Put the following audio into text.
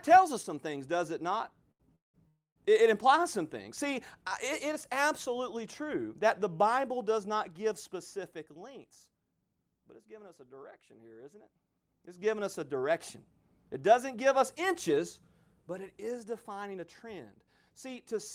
tells us some things, does it not? It, implies some things. See, it's absolutely true that the Bible does not give specific lengths, but it's giving us a direction here, isn't it? It's giving us a direction. It doesn't give us inches, but it is defining a trend. See, to